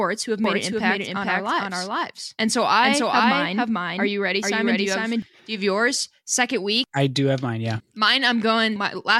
sports who have made an impact on our lives. And so I have mine. Are you ready, Simon? Do you have do you have yours? Second week. I do have mine, yeah. Mine I'm going my, last